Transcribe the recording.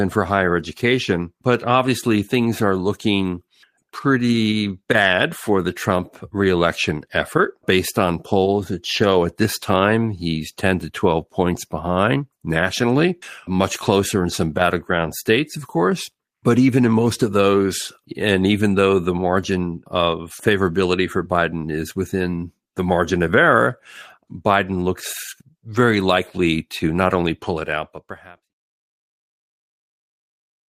and for higher education. But obviously, things are looking pretty bad for the Trump reelection effort. Based on polls that show at this time he's 10 to 12 points behind nationally, much closer in some battleground states, of course. But even in most of those, and even though the margin of favorability for Biden is within the margin of error, Biden looks very likely to not only pull it out, but perhaps even record a landslide.